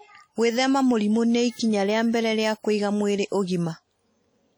Gwĩthema mũrimũ nĩ ikinya rĩa mbere rĩa kũiga mwĩrĩ ũgima.